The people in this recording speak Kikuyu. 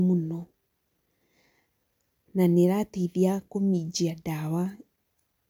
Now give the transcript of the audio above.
mũno, na nĩ ĩrateithia kũminjia ndawa